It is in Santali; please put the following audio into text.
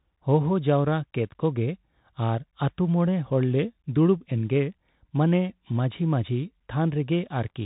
ᱦᱚᱦᱚ ᱡᱟᱣᱨᱟ ᱠᱮᱫ ᱠᱚᱜᱮ ᱟᱨ ᱟᱹᱛᱩ ᱢᱚᱬᱮ ᱦᱚᱲ ᱞᱮ ᱫᱩᱲᱩᱵ ᱮᱱᱜᱮ᱾ ᱢᱟᱱᱮ ᱢᱟᱺᱡᱷᱤ ᱢᱟᱺᱡᱷᱤ ᱛᱷᱟᱱ ᱨᱮᱜᱮ ᱟᱨᱠᱤ᱾